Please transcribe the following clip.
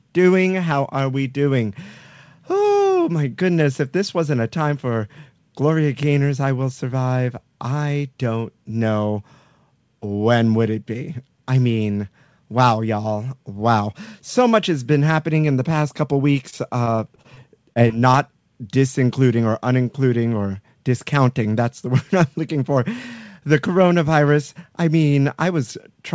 doing? How are we doing? Oh, my goodness. If this wasn't a time for Gloria Gaynor's I Will Survive, I don't know when would it be. I mean, wow, y'all. Wow. So much has been happening in the past couple weeks, uh, and not disincluding or unincluding or discounting. That's the word I'm looking for. The coronavirus. I mean, I was